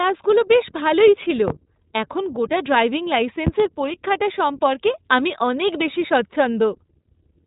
ক্লাসগুলো বেশ ভালোই ছিল! এখন গোটা ড্রাইভিং লাইসেন্সের পরীক্ষাটা সম্পর্কে আমি অনেক বেশি স্বচ্ছন্দ।